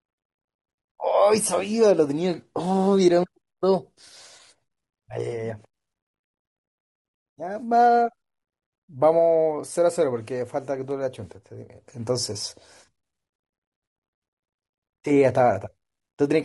¡Ay, sabía! Lo tenía. ¡Oh, era un... no! Ya, ya, ya. Ya, va. Vamos cero a cero porque falta que tú le achuntes. Entonces, sí, hasta ahora está. Tú tienes